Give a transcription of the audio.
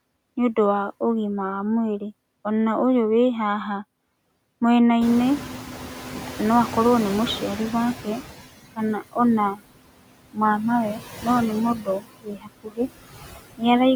nĩũndũ wa ũgima wa mwĩrĩ, ona ũyũ wĩ haha mwenainĩ, no akorwo nĩ mũciari wake, kana ona mamawe, no nĩ mũndũ wĩ hakuhi, nĩaragua